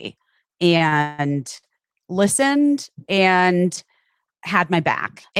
and listened and had my back.